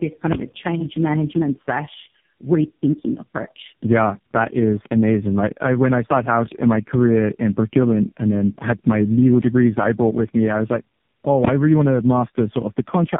this kind of a change management slash rethinking approach. Yeah, that is amazing, right? I, when I started out in my career in procurement and then I had my legal degrees that I brought with me, I was like, oh, I really want to master sort of the contract